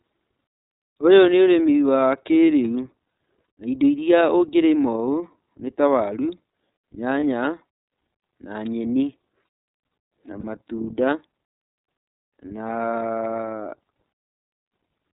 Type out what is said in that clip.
Uyũ nĩ urĩmĩ wa kĩrĩu na indo ĩria ungĩrĩma ũũ nita warũ, nyanya, nyenĩ na matunda ah.